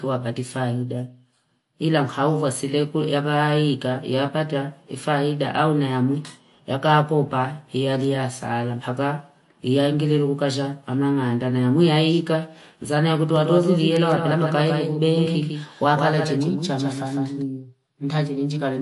wapate faida ila nkahukwa nsile kule wakaiika yakata ifaaida au niyamwi yaka kopa yali asala hata iyangile ukaso ama maandana muyaiikazano watoto asoni liela akilamb akubenki wakala chimwi chamifangio ngachili chingali